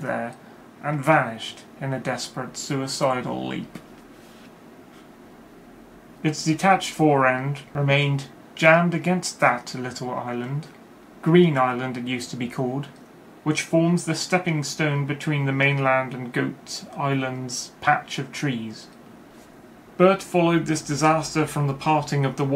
there, and vanished in a desperate suicidal leap. Its detached fore end remained jammed against that little island, Green Island it used to be called, which forms the stepping stone between the mainland and Goat Island's patch of trees. Bert followed this disaster from the parting of the